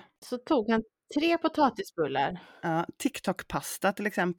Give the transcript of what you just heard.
Så tog han tre potatisbullar. Ja, TikTok-pasta till exempel